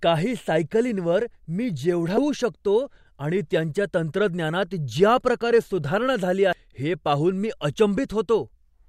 काही सायकलींवर मी जेवढा वाढवू शकतो आणि त्यांच्या तंत्रज्ञानात ज्या प्रकारे सुधारणा झाली आहे हे पाहून मी अचंबित होतो.